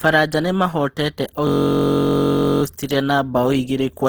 Baranja nĩ mahootete Austria na mbaũ igĩrĩ kwa